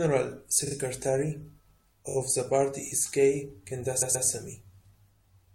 general secretary of the party is K. Kandasamy.